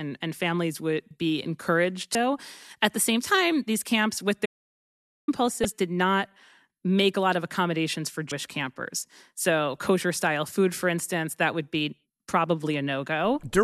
and, and families would be encouraged so. At the same time, these camps, with their impulses, did not make a lot of accommodations for Jewish campers. So, kosher style food, for instance, that would be probably a no go.